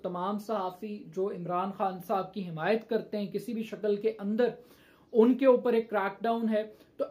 तमाम सहाफ़ी जो इमरान खान साहब की हिमायत करते हैं किसी भी शक्ल के अंदर उनके ऊपर एक क्रैकडाउन है तो